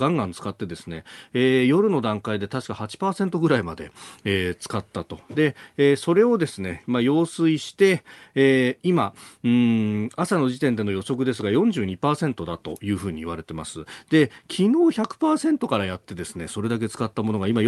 ガンガン使ってですね、えー、夜の段階で確か8%ぐらいまで。えー、使ったと。で、えー、それをですね、まあ、用水して、えー、今、うん、朝の時点での予測ですが42%だというふうに言われてます。で、昨日100%からやってですね、それだけ使ったものが今